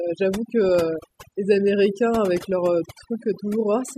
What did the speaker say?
euh, j'avoue que euh, les Américains, avec leur euh, truc euh, toujours «Oh, c'est